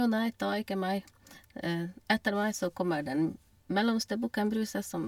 og nei, ta ikke meg, etter meg så kommer den m mellomste bukken Bruse, som